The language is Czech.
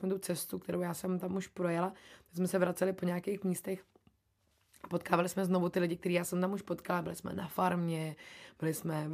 jsme tu cestu, kterou já jsem tam už projela, my jsme se vraceli po nějakých místech a potkávali jsme znovu ty lidi, který já jsem tam už potkala, byli jsme na farmě, byli jsme